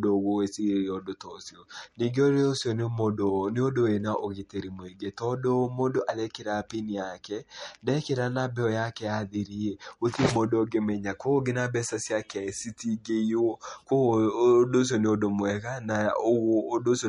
gũgũĩcirĩria ũndũ ta ũcio. Nyingĩ ũcio nĩ mũndũ nĩ ũndũ wĩna ũgitĩri mũingĩ, tondũ mũndũ arekĩra pini yake, ndekĩra namba ĩyo yake ya thiri ĩĩ, gutirĩ mũndũ ũngĩmenya, kũguo nginya mbeca ciake citingĩiywo. Kũguo ũndũ ũcio nĩ ũndũ mwega na ũndũ ũcio